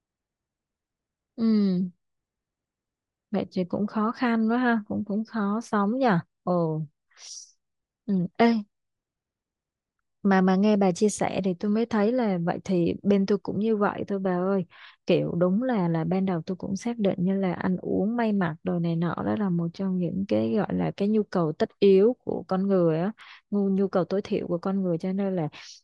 Ừ, vậy thì cũng khó khăn quá ha, cũng cũng khó sống nhỉ. Ồ. Ừ. Ê, mà mà nghe bà chia sẻ thì tôi mới thấy là vậy thì bên tôi cũng như vậy thôi bà ơi. Kiểu đúng là là ban đầu tôi cũng xác định như là ăn uống may mặc đồ này nọ đó là một trong những cái gọi là cái nhu cầu tất yếu của con người á, nhu, nhu cầu tối thiểu của con người cho nên là